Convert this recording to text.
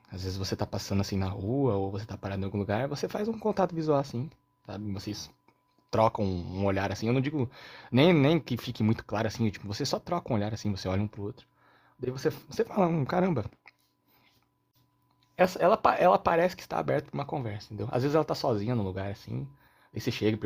Às vezes você tá passando assim na rua ou você tá parado em algum lugar, você faz um contato visual assim, sabe? Vocês trocam um olhar assim. Eu não digo nem, nem que fique muito claro assim, tipo, você só troca um olhar assim, você olha um pro outro. Daí você, você fala, "Hum, caramba, Essa- Ela, pa- ela parece que está aberta para uma conversa, entendeu? Às vezes ela tá sozinha no lugar, assim. Aí você chega e